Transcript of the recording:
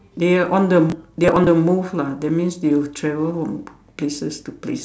they are on the they are on the move lah that means you travel from places to